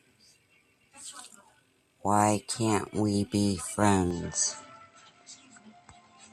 Why Can't We Be Friends?